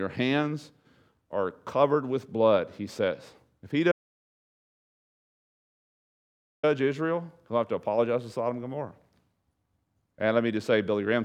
Your hands are covered with blood, he says. If he doesn't judge Israel, he'll have to apologize to Sodom and Gomorrah. And let me just say, Billy Graham